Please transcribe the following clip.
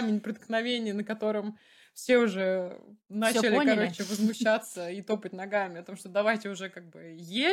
камень преткновения, на котором все уже начали, короче, возмущаться и топать ногами о том, что давайте уже как бы есть,